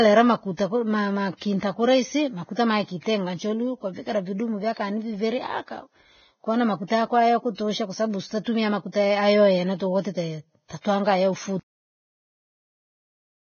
yara makuta kui- mama kinta kure isi makuta maa ikitenga ncholwi ukavikira vidumu vyakani viviri aka! Kono makuta yakwaya yakutosha kwasabu sitatumia makuta ya hayohayo yanato kwatite, ntatwanga yaufuta,